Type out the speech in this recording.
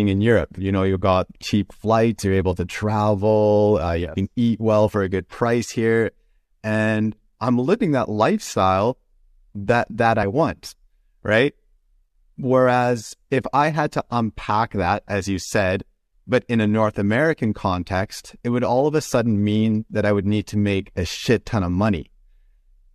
in Europe, you know, you've got cheap flights, you're able to travel, uh, you can eat well for a good price here. And I'm living that lifestyle that that I want, right? Whereas if I had to unpack that, as you said, but in a North American context, it would all of a sudden mean that I would need to make a shit ton of money.